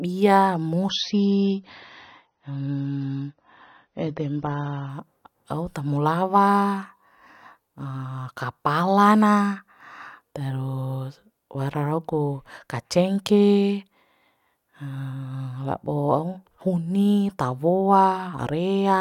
sabia musi edempa au temulawa kapala na terus wara rau ku kacengke labo au huni, tawoa, rea,